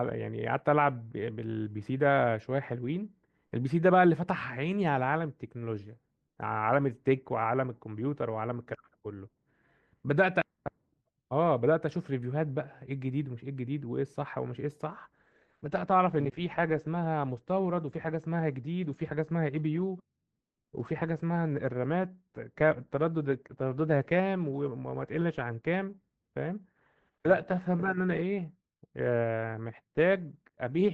يعني قعدت العب بالبي سي ده شويه حلوين البي سي ده بقى اللي فتح عيني على عالم التكنولوجيا على عالم التك وعالم الكمبيوتر وعالم الكلام ده كله بدات اه بدات اشوف ريفيوهات بقى ايه الجديد ومش ايه الجديد وايه الصح ومش ايه الصح بدات اعرف ان في حاجه اسمها مستورد وفي حاجه اسمها جديد وفي حاجه اسمها اي بي يو وفي حاجه اسمها إن الرامات كا- تردد ترددها كام وما ما تقلش عن كام فاهم بدأت أفهم بقى إن أنا إيه آه، محتاج أبيع